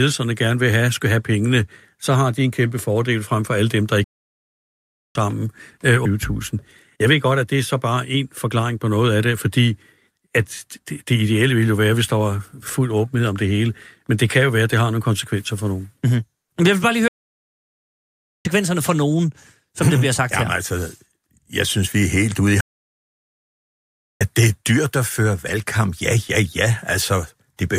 ledelserne gerne vil have, skal have pengene, så har de en kæmpe fordel frem for alle dem, der ikke sammen øh, 20.000. Jeg ved godt, at det er så bare en forklaring på noget af det, fordi at det, det ideelle ville jo være, hvis der var fuld åbenhed om det hele. Men det kan jo være, at det har nogle konsekvenser for nogen. Mm-hmm. Jeg vil bare lige høre, konsekvenserne for nogen, som det bliver sagt Jamen, her. altså, jeg synes, vi er helt ude i at det er dyr, der fører valgkamp, ja, ja, ja. Altså, det